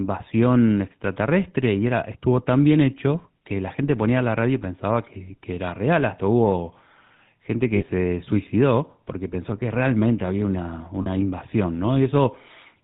invasión extraterrestre y era, estuvo tan bien hecho que la gente ponía la radio y pensaba que, que era real, hasta hubo gente que se suicidó porque pensó que realmente había una, una invasión, ¿no? Y eso